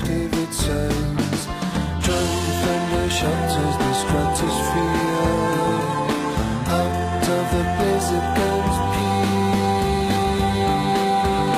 activate signs Drunk thunder shatters the stratosphere Out of the blizzard